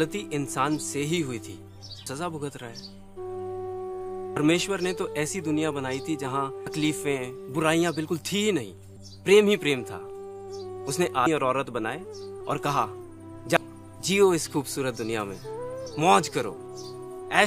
गलती इंसान से ही हुई थी सजा भुगत रहा है परमेश्वर ने तो ऐसी दुनिया बनाई थी जहाँ तकलीफें बुराइयाँ बिल्कुल थी ही नहीं प्रेम ही प्रेम था उसने आदमी और औरत बनाए और कहा जियो इस खूबसूरत दुनिया में मौज करो